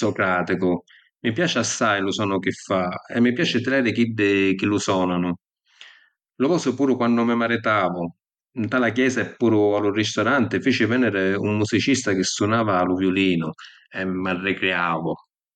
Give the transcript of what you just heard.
aristucraticu, mi piaci assai lu sonu chi fa e mi piaci taliàri chiddi chi lu sonanu. Lu vosi puru quannu mi maritavu, nta la chiesa e puru a lu ristoranti fici veniri un musicista chi sunava lu viulinu e m’arricriàvu.